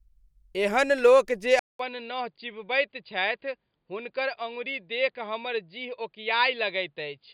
एहन लोक जे अपन नौह चिबबैत छथि हुनकर अङ्गुरी देखि हमर जीह ओकियाय लगैत अछि।